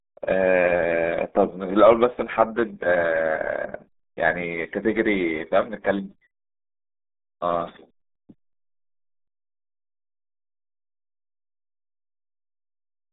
آه طب الأول بس نحدد آه يعني كاتيجوري فاهم نتكلم اه